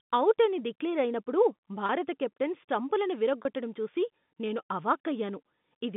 out అని declare అయినప్పుడు భారత కెప్టెన్ స్టంపులను విరగ్గొట్టడం చూసి నేను అవాక్కయ్యాను, ఇది